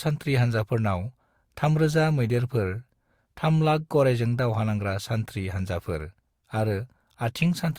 सान्थ्रि हान्जाफोरनाव 3,000 मैदेरफोर, 300,000 गराइजों दावहा नांग्रा सान्थ्रि हानजाफोर आरो आथिं सान्थ्रि